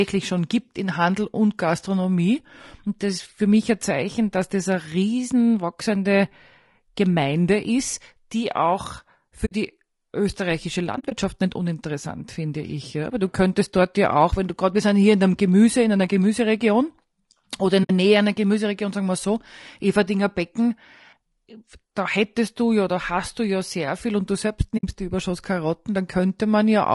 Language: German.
schon gibt in Handel und Gastronomie. Und das ist für mich ein Zeichen, dass das eine riesen wachsende Gemeinde ist, die auch für die österreichische Landwirtschaft nicht uninteressant, finde ich. Aber du könntest dort ja auch, wenn du gerade, wir sind hier in einem Gemüse, in einer Gemüseregion oder in der Nähe einer Gemüseregion, sagen wir so, Everdinger Becken, da hättest du ja, da hast du ja sehr viel und du selbst nimmst die Überschusskarotten, dann könnte man ja